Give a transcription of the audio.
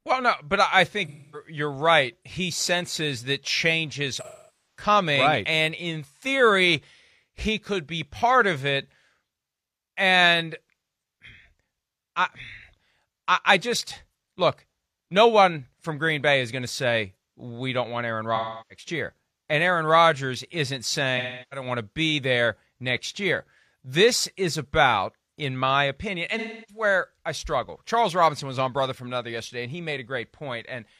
Well, no, but I think you're right. He senses that changes coming, right. and in theory, he could be part of it. And I, I, I just look. No one from Green Bay is going to say we don't want Aaron Rodgers year and Aaron Rodgers isn't saying, want to be there next year. This is about, in my opinion, and where I struggle. Charles Robinson was on Brother from Another yesterday, and he made a great point. And